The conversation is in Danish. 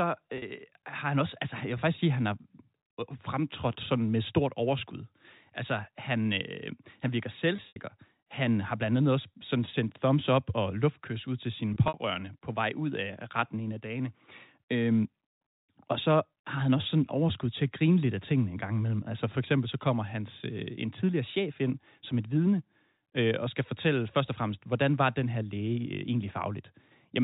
øh, har han også, altså jeg vil faktisk sige, at han har fremtrådt sådan med stort overskud. Altså han, øh, han virker selvsikker. Han har blandt andet også sådan sendt thumbs up og luftkys ud til sine pårørende på vej ud af retten en af dagene. Øh, og så har han også sådan overskud til at grine lidt af tingene en gang imellem. Altså for eksempel så kommer hans øh, en tidligere chef ind som et vidne, øh, og skal fortælle først og fremmest, hvordan var den her læge øh, egentlig fagligt? Jamen